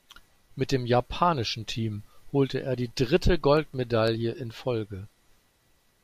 Mit dem japanischen Team holte er die dritte Goldmedaille in Folge.